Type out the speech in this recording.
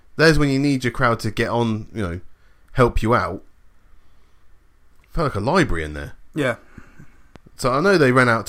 there's when you need your crowd to get on. You know, help you out. Felt like a library in there. Yeah. So I know they ran out